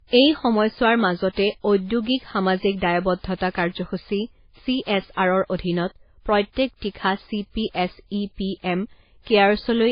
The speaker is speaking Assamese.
এই সময়ছোৱাৰ মাজতে ঔদ্যোগিক সামাজিক দায়ৱদ্ধতা কাৰ্যসূচী চি এছ আৰৰ অধীনত প্ৰত্যেক তীখা C P S E PM কেয়াৰ্ছলৈ